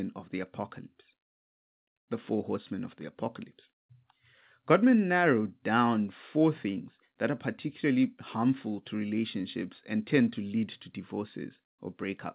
of the apocalypse. The four horsemen of the apocalypse. Gottman narrowed down four things that are particularly harmful to relationships and tend to lead to divorces or breakups.